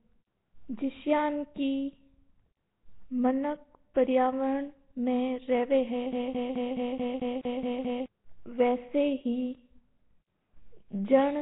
जस्यान के मानिस्क पारेन मा रवा जसा हे जन